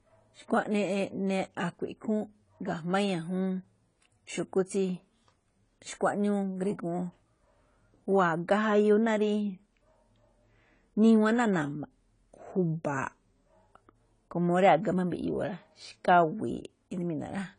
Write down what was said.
xkuaꞌnii eꞌne a̱kuii̱nꞌ ikhúúnꞌ ga̱jma̱á ñajuun xu̱kú tsí, xkuaꞌniúú ngrigu̱ún o a̱ga jayu ná rí niwan ná na̱ma̱ꞌ, ju̱ba̱a̱ꞌ, komo rí a̱ga máꞌ mbiꞌyuu̱ rá, xkawi̱i̱ꞌ eꞌne mina̱ꞌ rá,